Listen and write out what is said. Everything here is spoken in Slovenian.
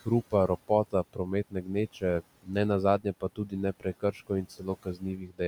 hrupa, ropota, prometne gneče, ne nazadnje pa tudi ne prekrškov in celo kaznivih